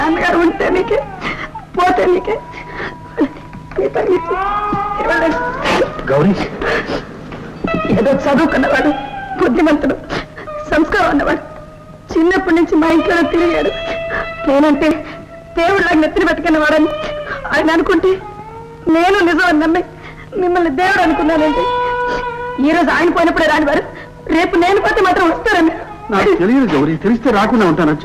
నాన్నగారు ఉంటే మీకే పోతే మీకే గౌరీ ఏదో చదువుకున్నవాడు బుద్ధిమంతుడు సంస్కారం అన్నవాడు చిన్నప్పటి నుంచి మా ఇంట్లో తిరిగాడు నేనంటే దేవుడిలాగా నెత్తిని వాడని ఆయన అనుకుంటే నేను నిజం అని నమ్మి మిమ్మల్ని దేవుడు అనుకున్నానండి ఈరోజు ఆయన పోయినప్పుడే రాని వారు రేపు నేను పోతే మాత్రం వస్తారని నాకు తెలియదు గౌరీ తెలిస్తే రాకుండా ఉంటాను